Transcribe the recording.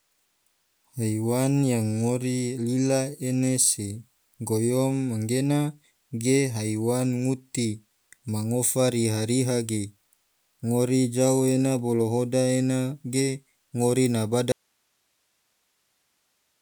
Haiwan yang ngori lila ene se goyom gena ge haiwan nguti ma ngofa riha-riha ge, ngori jau ena bolo hoda ena ge ngori na bada